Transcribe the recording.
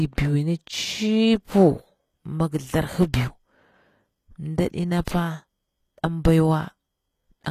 biu tahippi mi ngi tharhi biu mɗaɗi napa dan bwaiwa dan